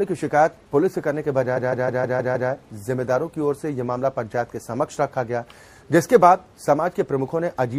की शिकायत पुलिस से करने के बजाय जिम्मेदारों की ओर से यह मामला पंचायत के समक्ष रखा गया जिसके बाद समाज के प्रमुखों ने अजीबो